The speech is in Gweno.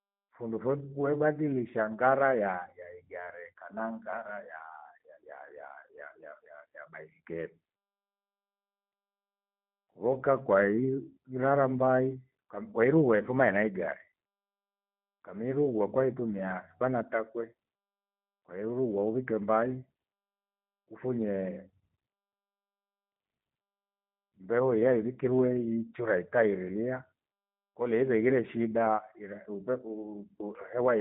Fundu vue kuibadilisha ngara ya- yaigare kana ngara yaa- ya- ya- ya- ya baisikeli. Uwoka Kwai irara mbai kwamku uraifuma ina igare. Kami irughua kwa itumia spana takwe kwairurughua uvike mbai ufunye, mbeo yairikureeicho ya itairi iriya. Kole igheighira shida, era upepo uuruthure hewa